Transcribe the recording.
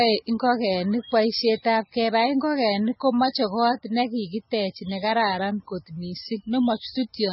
ingokenik paishet ab kebai ingokenik komeche kot nee kikitech nee kararan kot missing nee machutu toyndo